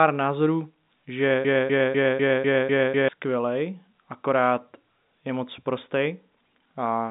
pár názorů, že skvělej, akorát je moc prostej a